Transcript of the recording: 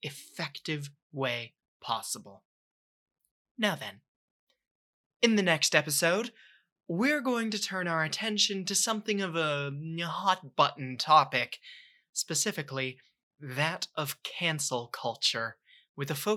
effective way possible. Now then, in the next episode, we're going to turn our attention to something of a hot button topic, specifically that of cancel culture, with a